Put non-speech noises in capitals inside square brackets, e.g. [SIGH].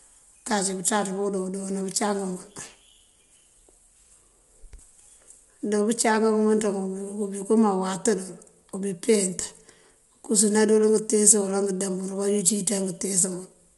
oona bëcángëwël. Dí bëcang bëëmëntáa bun [HESITATION] wíkëëmá uwátërël dul biipíiţ ukësënádúl ngëntíisëngun